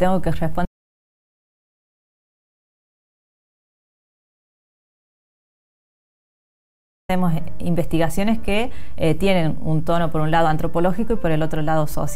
tengo que responder hacemos investigaciones que tienen un tono por un lado antropológico y por el otro lado social